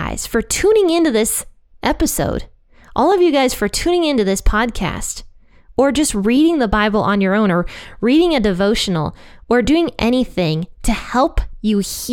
guys for tuning into this episode, all of you guys for tuning into this podcast, or just reading the Bible on your own, or reading a devotional, or doing anything to help you hear